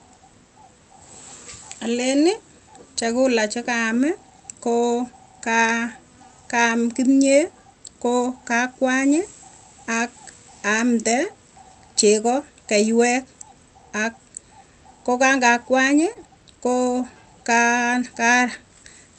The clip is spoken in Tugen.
Aleni chakula chekaami koo kaa kaam kimyee, ko kakwany ak aamde chego keiwek ak. Kokangakwany ko kaa kaa